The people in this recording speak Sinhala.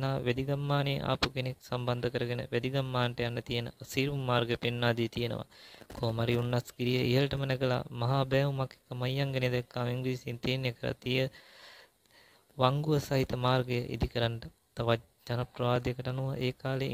දෙනා වැදිගම්මානේ ආපු කෙනෙක් සම්බන්ධ කරගෙන වැදිගම්මාන්ට යන්න තියෙන සීරුම් මාර්ග පෙන්වා දී තියෙනවා. කොහොමරි උන්නස් කිරිය ඉහළටම නැගලා මහා බෑවුමක් එක මයියංගනේ දැක්කා ඉංග්‍රීසියෙන් තියෙන එක තිය වංගුව සහිත මාර්ගය ඉදිකරන්න තවත් ජනප්‍රවාදයකට අනුව ඒ කාලේ